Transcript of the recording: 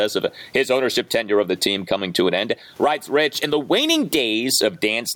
of his ownership tenure of the team coming to an end. Writes Rich, in the waning days of Dan